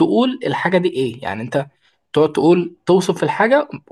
تقول الحاجه دي ايه يعني انت تقعد تقول توصف الحاجه